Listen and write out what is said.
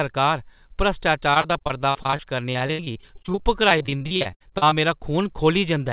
सरकार भ्रश्टाचार दा पर्दाफाश करने आह्‌लें गी चुप कराई दिंदी ऐ तां मेरा खून खौली जंदा